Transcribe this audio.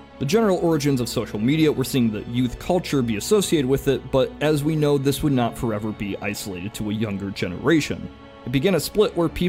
The general origins of social media, we're seeing the youth culture be associated with it, but as we know, this would not forever be isolated to a younger generation. It began a split where people